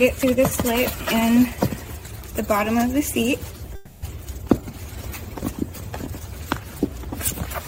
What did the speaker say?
it through the slit in the bottom of the seat.